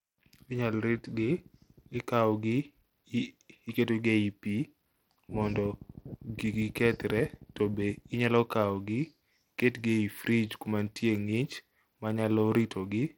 Inyal ritgi ikawgi iketogi e i pi mondo kik gikethre to be inyalo kawogi iketgi e i frij kuma nitie ng'ich manyalo ritogi